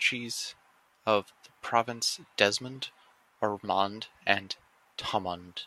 duchies of the province, Desmond, Ormond and Thomond.